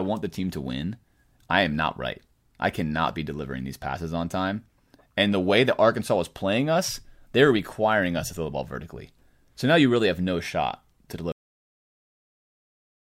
want the team to win. I am not right. I cannot be delivering these passes on time. And the way that Arkansas is playing us, they're requiring us to throw the ball vertically. So now you really have no shot to deliver me,